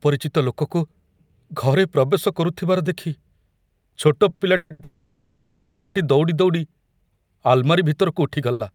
ଅପରିଚିତ ଲୋକକୁ ଘରେ ପ୍ରବେଶ କରୁଥିବାର ଦେଖି ଛୋଟ ପିଲାଟି ଦୌଡ଼ି ଦୌଡ଼ି ଆଲମାରୀ ଭିତରକୁ ଉଠିଗଲା